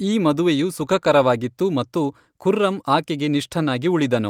ಈ ಮದುವೆಯು ಸುಖಕರವಾಗಿತ್ತು ಮತ್ತು ಖುರ್ರಂ ಆಕೆಗೆ ನಿಷ್ಠನಾಗಿ ಉಳಿದನು.